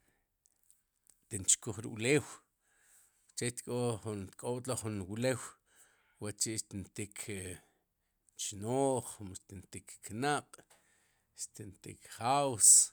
xtin chkuj ri ulew uche'xtk'ob'tlo jun wlew wachi'xtintik e chnooj mu xtintik knaq', xtintik jaws